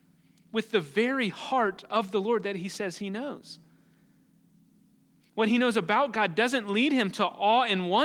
with the very heart of the Lord that he says he knows. What he knows about God doesn't lead him to awe and